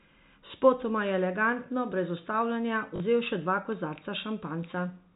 Spotoma je elegantno, brez ustavljanja, vzel še dva kozarca šampanjca.